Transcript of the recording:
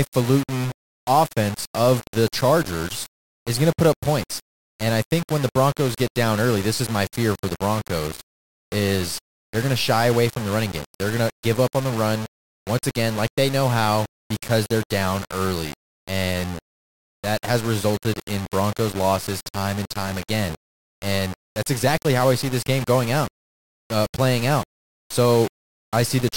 highfalutin offense of the Chargers is going to put up points. And I think when the Broncos get down early, this is my fear for the Broncos is they're going to shy away from the running game. They're going to give up on the run once again like they know how because they're down early and that has resulted in Broncos losses time and time again. And that's exactly how I see this game going out, uh, playing out. So I see the